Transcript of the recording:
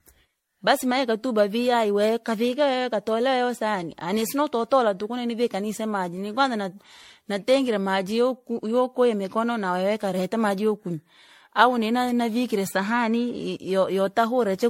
Basi mayakatuba vi ayi we kavike katole usane. Yaani sino utotola tuku nini vika anise maji nikwanza nat- natengeri maji youk yokoya mikono nawewe karete maji yakuywa. Au nini navikire sahani yo- yotohurina